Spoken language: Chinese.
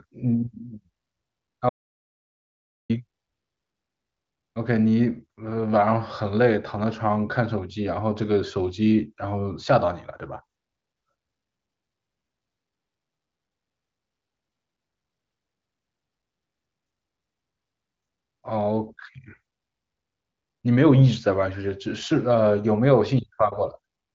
嗯你 OK，你呃晚上很累，躺在床上看手机，然后这个手机然后吓到你了，对吧？哦，你没有一直在玩手机，只是呃有没有信息发过来？